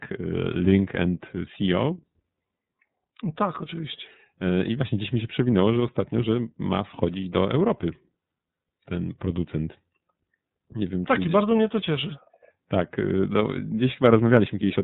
Link and CEO. Tak, oczywiście. I właśnie dziś mi się przewinęło, że ostatnio, że ma wchodzić do Europy ten producent. Nie wiem, tak, i bardzo mnie to cieszy. Tak, y, no, gdzieś chyba rozmawialiśmy kiedyś o